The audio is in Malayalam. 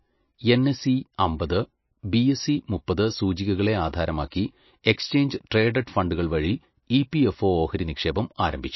എൻഎസ്ഇ അമ്പത്, ബിഎസ്ഇ മുപ്പത് സൂചികകളെ ആധാരമാക്കി എക്സ്ചേഞ്ച് ട്രേഡഡ് ഫണ്ടുകൾ വഴി ഇപിഎഫ്ഒ ഓഹരി നിക്ഷേപം ആരംഭിച്ചു.